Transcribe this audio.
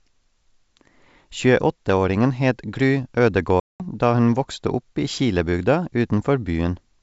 28-åringen het Gry Ødegaarden da hun vokste opp i Kilebygda utenfor byen.